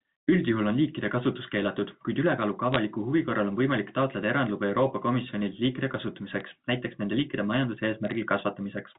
Üldjuhul on liikide kasutus keelatud, kuid ülekaaluka avaliku huvi korral on võimalik taotleda erandluba Euroopa Komisjonilt liikide kasutamiseks, näiteks nende liikide majanduseesmärgil kasvatamiseks.